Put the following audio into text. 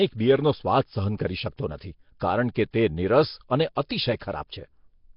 બીયરનો સ્વાદ સહન કરી શકતો નથી કારણ કે તે નિરસ અને અતિશય ખરાબ છે.